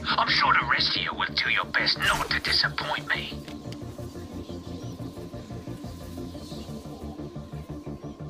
I'm sure the rest of you will do your best not to disappoint me.